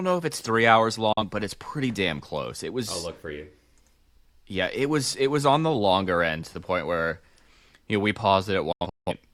know if it's three hours long, but it's pretty damn close. It was. I'll look for you. Yeah, it was. It was on the longer end to the point where, you know, we paused it at one point